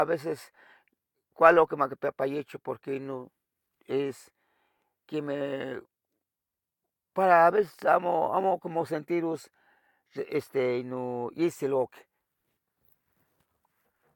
veces cuale oc maquipiahpa icho, porque inun. is, quiemeh, para aveces amo, amo ocmosentiros, de este inun icel oc